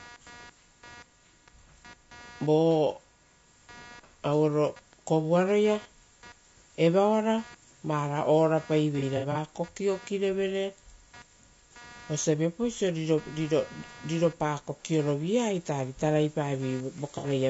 vo auero kovuaroia evaoara vara orapaiveira. Va kokiokirevere ari taraipaviei vokareia